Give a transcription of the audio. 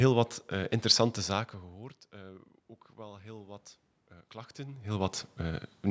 wat eh, interessante zaken gehoord. ook wel heel wat klachten, heel wat